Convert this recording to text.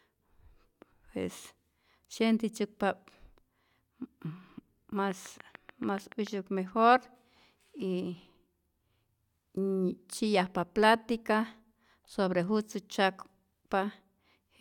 pues syentitzäkpap mas juicios mejor y y tzyi'yajpa platica sobre jutzä tzyakpa